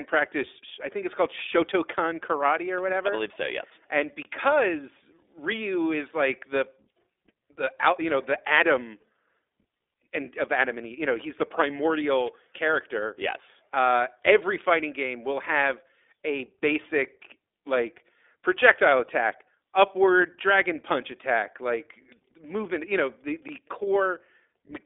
practice. I think it's called Shotokan karate or whatever. I believe so. Yes. And because Ryu is like the the out, you know, the Adam and of Adam and Eve, you know, he's the primordial character. Yes. Uh, every fighting game will have a basic like projectile attack upward dragon punch attack, like movement. You know, the the core